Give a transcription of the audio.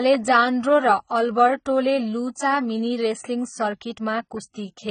Alejandro र अल्बर्टोले Lucha mini wrestling सर्किटमा कुस्ती